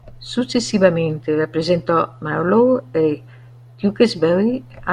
Successivamente rappresentò Marlow e Tewkesbury